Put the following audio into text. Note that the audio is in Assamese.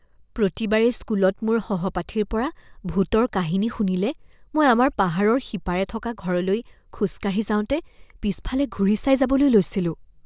প্ৰতিবাৰেই স্কুলত মোৰ সহপাঠীৰ পৰা ভূতৰ কাহিনী শুনিলে মই আমাৰ পাহাৰৰ সিপাৰে থকা ঘৰলৈ খোজকাঢ়ি যাওঁতে পিছফালে ঘূৰি চাই যাবলৈ লৈছিলোঁ